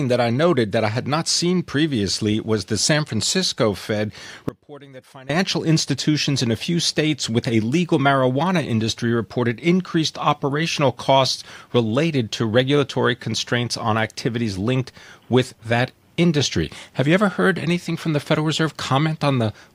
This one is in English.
that I noted that I had not seen previously was the San Francisco Fed reporting that financial institutions in a few states with a legal marijuana industry reported increased operational costs related to regulatory constraints on activities linked with that industry. Have you ever heard anything from the Federal Reserve comment on the